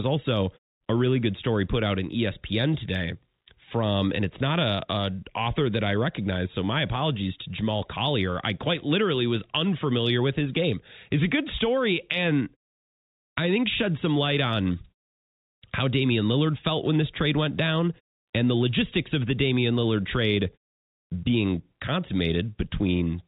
also a really good story put out in ESPN today from, and it's not a, a author that I recognize, so my apologies to Jamal Collier. I quite literally was unfamiliar with his game. It's a good story, and I think shed some light on how Damian Lillard felt when this trade went down and the logistics of the Damian Lillard trade being consummated between